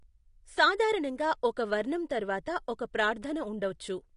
సాధారణంగా ఒక వర్ణం తర్వాత ఒక ప్రార్ధన ఉండొచ్చు.